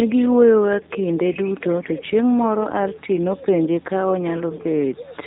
giwuyoga kinde duto to chieng' moro, Arti nopenje ka onyalo bet